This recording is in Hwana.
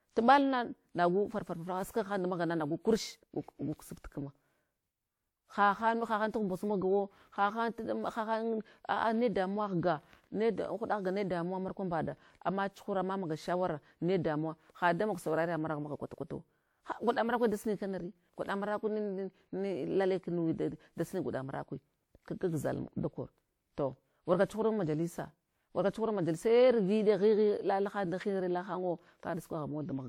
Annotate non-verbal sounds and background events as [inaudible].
Tabalna nagu far far farahan sukwagha han da magha da mahgana nagu kursh gu guksaf tkma, hahan hahantuh mbos mahgawo, hahan tad hahan, hahan aa ne damuwa ghga, ne da an huɗa ghga ne damuwa markwambaɗa, ama chuhura, ama maga shawara ne damuwa had damog saaurariya maraku mahga kwala kwatu, ha gwaɗa marakwe dasuni kanari gwaɗa marakuna [hesitation] lalaik nu dasun gwaɗa marakwi, kakag zalma dakor to warka chuhuran majalisa warka chuhuran majalisa sai rigiɗa gheghe lalahan dan hinre lahanwo kada sukwagha mol damahga,